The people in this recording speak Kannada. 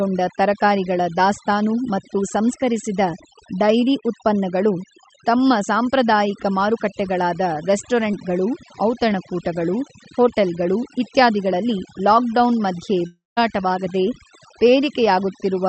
ತರಕಾರಿಗಳ ದಾಸ್ತಾನು ಮತ್ತು ಸಂಸ್ಕರಿಸಿದ ಡೈರಿ ಉತ್ಪನ್ನಗಳು ತಮ್ಮ ಸಾಂಪ್ರದಾಯಿಕ ಮಾರುಕಟ್ಟೆಗಳಾದ ರೆಸ್ಟೋರೆಂಟ್ಗಳು, ಔತಣಕೂಟಗಳು, ಹೋಟೆಲ್ಗಳು ಇತ್ಯಾದಿಗಳಲ್ಲಿ ಲಾಕ್ಡೌನ್ ಮಧ್ಯೆ ಮಾರಾಟವಾಗದೇ ಪೇರಿಕೆಯಾಗುತ್ತಿರುವ